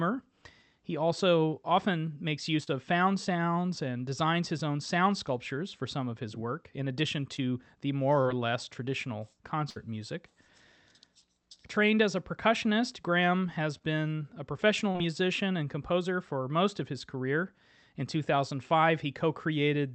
humor, he also often makes use of found sounds and designs his own sound sculptures for some of his work, in addition to the more or less traditional concert music. Trained as a percussionist, Graeme has been a professional musician and composer for most of his career. In 2005, he co created